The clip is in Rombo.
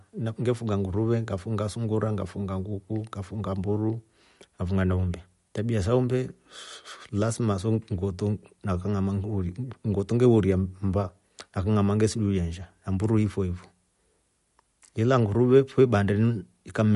Ngefunga ngurure. ngafunga sungura, ngafunga nguku, ngafunga mburu. ngafunga na umbe. tabia sa umbe lasma so ngoto nafong'ama ngiuulie. ngoto nge uuria mba alaf ng'amaa ngesidulia nsha na mburuu ifo ifo ila nguruve fo bandeni